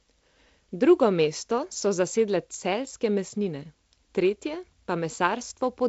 Drugo mesto so zasedle Celjske mesnine, tretje pa Mesarstvo